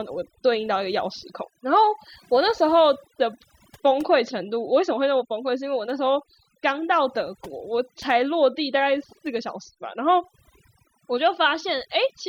我对应到一个钥匙孔。然后我那时候的崩溃程度，我为什么会那么崩溃？是因为我那时候刚到德国，我才落地大概四个小时吧，然后我就发现，哎，奇